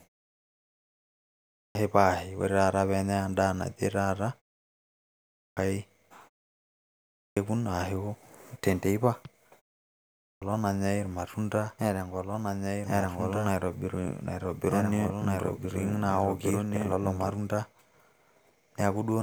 kitapashipaashi, ore taata pee enyai en`daa naje taata, enkai kekun ashu tenteipa. enkolong nanyai ilmatunda, neeta enkolong naitobiruni intokiting naoki te lelo matunda. Niaku duo